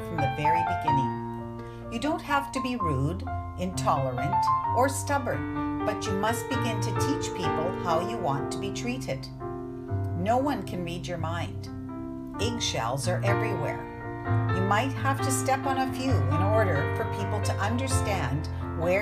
from the very beginning. You don't have to be rude, intolerant, or stubborn, but you must begin to teach people how you want to be treated. No one can read your mind. Eggshells are everywhere. You might have to step on a few in order for people to understand where